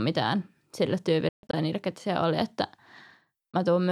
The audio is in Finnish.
mitään sille tyypille tai niille, ketä se oli, että mä tuun